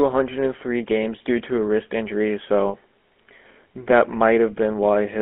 103 games due to a wrist injury, so that might have been why